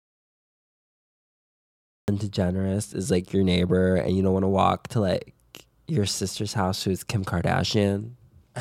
down Ellen DeGeneres is like your neighbor and you don't want to walk to like your sister's house who's Kim Kardashian?